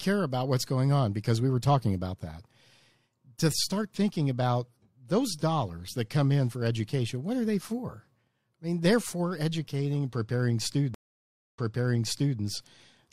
care about what's going on, because we were talking about that, to start thinking about those dollars that come in for education. What are they for? I mean, they're for educating and preparing students